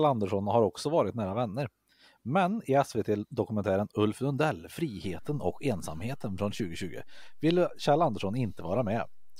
Andersson har också varit nära vänner. Men i SVT-dokumentären Ulf Lundell, Friheten och ensamheten från 2020 ville Kjell Andersson inte vara med